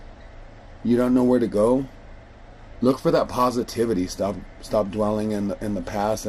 you don't know where to go, look for that positivity. Stop stop dwelling in the, in the past